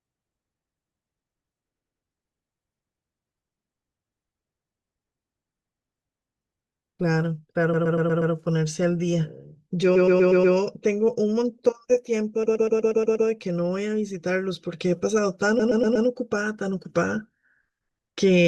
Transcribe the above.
Claro, claro, ponerse al día. Yo tengo un montón de tiempo de que no voy a visitarlos porque he pasado tan ocupada, tan ocupada, que